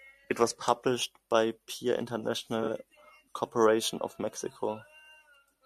It was published by Peer International Corporation of Mexico.